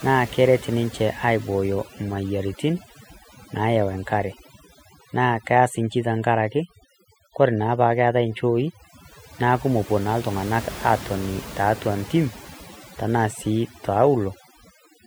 na keret ninche aibooyo imoyiaritin, nayau enkare. Naa kees iji tankaraki, kore pakeetae inchooi, naaku mopuo naa iltung'anak atoni tatua ntim, tanaa si taulo,